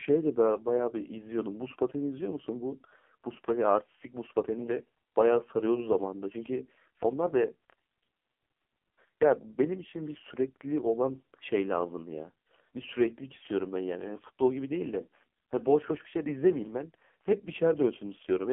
şeye de ba- bayağı bir izliyordum. Buz pateni izliyor musun? Bu buz pateni artistik buz pateni de bayağı sarıyordu zamanında. Çünkü onlar da ya benim için bir sürekli olan şey lazım ya. Bir süreklilik istiyorum ben yani. Yani futbol gibi değil de hani boş boş bir şey de izlemeyeyim ben. Hep bir şeyler dönsün istiyorum.